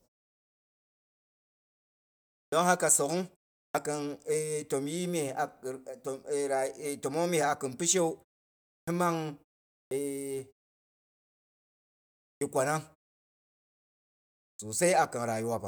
dong haka sogh kin təmyi mye akin tom a himang ki kwanang, susai a khin raguwa